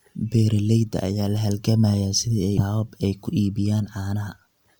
Beeralayda ayaa la halgamaya sidii ay qaabab ay ku iibiyaan caanaha.